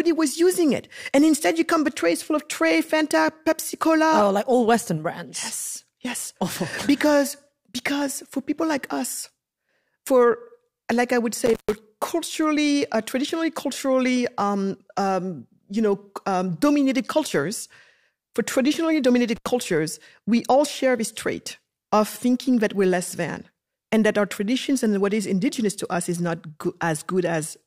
was using it. And instead you come with trays full of Tray, Fanta, Pepsi Cola. Oh, like all Western brands. Yes. Yes. Awful. Because because for people like us, for like I would say, culturally, uh, traditionally culturally, um, um, you know, um, dominated cultures, for traditionally dominated cultures, we all share this trait of thinking that we're less than and that our traditions and what is indigenous to us is not go as good as